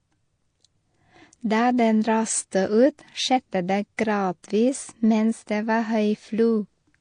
Da den raste ut, skjedde det gradvis mens det var høy flo.